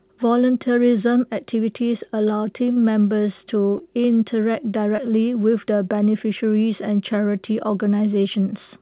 volunteerism activities allow Team Members to interact directly with the beneficiaries and charity organisations